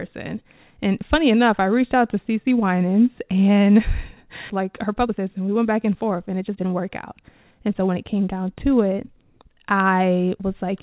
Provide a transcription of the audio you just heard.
person. And funny enough, I reached out to CeCe Winans and like her publicist and we went back and forth and it just didn't work out. And so when it came down to it, I was like,